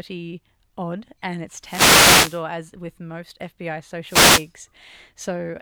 odd, and it's ten dollars on the door, as with most FBI Social gigs. So